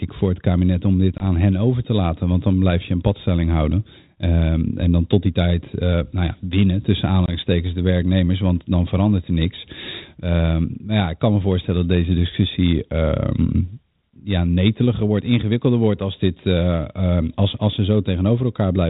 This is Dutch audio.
ik, voor het kabinet om dit aan hen over te laten. Want dan blijf je een padstelling houden. Ehm, en dan tot die tijd eh, nou ja, winnen tussen aanhalingstekens de werknemers, want dan verandert er niks. Um, maar ja, ik kan me voorstellen dat deze discussie ehm, ja, neteliger wordt, ingewikkelder wordt als, dit, eh, eh, als, als ze zo tegenover elkaar blijven